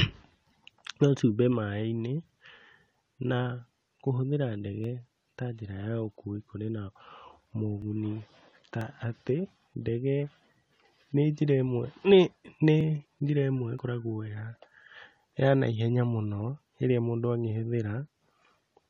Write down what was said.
no ciũmbe maĩ-inĩ na kũhũthĩra ndege ta njĩra ya ũkui kũrĩ na moguni ta atĩ ndege nĩ njĩra ĩmwe nĩ nĩ njĩra ĩmwe ĩkoragwo ya naihenya mũno ĩrĩa mũndũ angĩhũthĩra